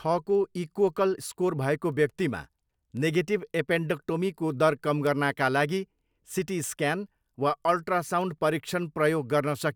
छको equivocal score भएको व्यक्तिमा, नेगेटिभ एपेन्डेक्टोमीको दर कम गर्नाका लागि सिटी स्क्यान वा अल्ट्रासाउन्ड परीक्षण प्रयोग गर्न